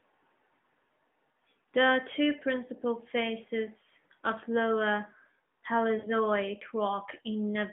There are two principal facies of lower Paleozoic rocks in